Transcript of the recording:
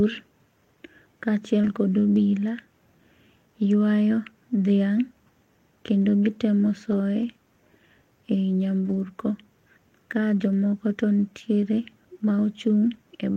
kachiel kod obila ywayo dhiang' kendo gitemo soye e yi nyamburko, ka jomoko to nitiere ma ochung' e